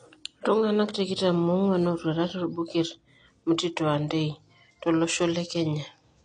Ltunganak tikitam onguan otwata tobuket Mtito Andei, tolosho le Kenya.